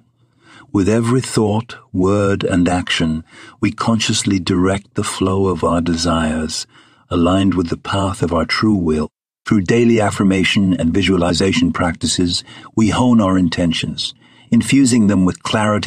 with every thought, word, and action, we consciously direct the flow of our desires, aligned with the path of our true will. Through daily affirmation and visualization practices, we hone our intentions, infusing them with clarity